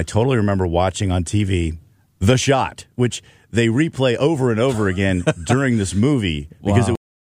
totally remember watching on TV The Shot, which they replay over and over again during this movie because wow. it a